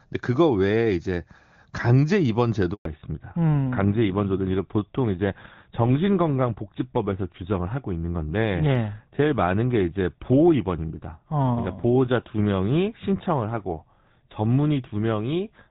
근데 그거 외에 이제 강제 입원 제도가 있습니다. 음. 강제 입원 제도는 이거 보통 이제 정신건강복지법에서 규정을 하고 있는 건데 예. 제일 많은 게 이제 보호 입원입니다. 어. 그러니까 보호자 두 명이 신청을 하고 전문의 두 명이